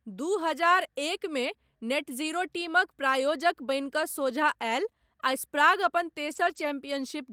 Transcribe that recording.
दू हजार एकमे नेटजीरो टीमक प्रायोजक बनि कऽ सोझाँ आयल आ स्प्राग अपन तेसर चैंपियनशिप